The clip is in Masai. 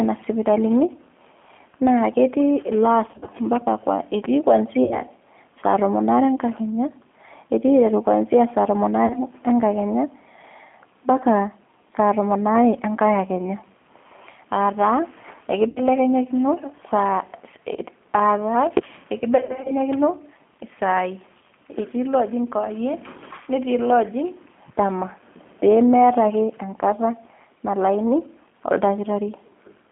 nena sipitalini, naa ketii ilaasak, etii kwaanzia saai entomon are entadekenya, ompaka saa tomon aare enkai kakenya, aa taa eikebelekenyakino isaai, etii loojing' kewarie, netii loojing' dama, pee meatai ake enkata nalayuni oldakitari.